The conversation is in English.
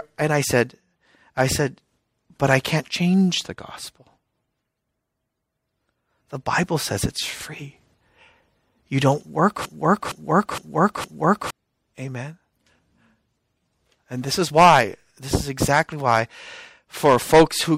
and I said, I said, but I can't change the gospel. The Bible says it's free. You don't work Amen. And this is why, this is exactly why for folks who,